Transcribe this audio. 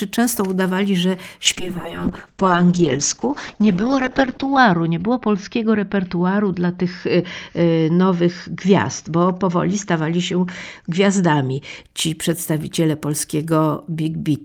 często udawali, że śpiewają po angielsku. Nie było repertuaru, nie było polskiego repertuaru dla tych y, y, nowych gwiazd, bo powoli stawali się gwiazdami ci przedstawiciele polskiego Big Beatu.